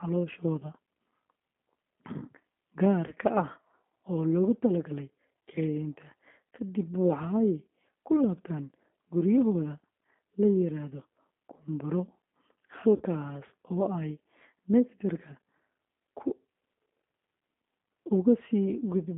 calooshooda gaarka ah ee loogu talagalay kaydinta; kadib, waxay ku laabtaan guryahooda la yiraahdo gumburo, halkaas oo ay neectar-ka uga sii